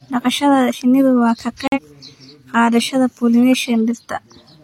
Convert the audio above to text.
dhaqashada shinnidu waa ka qayb qaadashada pollination dhirta.